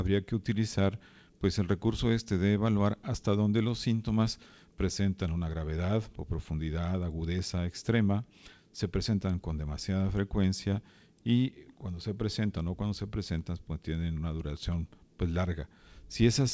habría que utilizar pues el recurso este de evaluar hasta dónde los síntomas presentan una gravedad o profundidad, agudeza extrema, se presentan con demasiada frecuencia y cuando se presentan o cuando se presentan pues tienen una duración pues larga. Si es